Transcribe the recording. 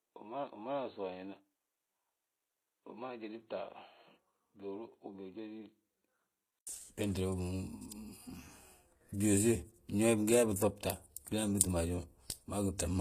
umada ma suwañena, umada jédi bta, bduulu ube ujódi wéntele wommu byuusi, ngi yaaye biŧobta, binan bi túm haji ma mma gí bta ma.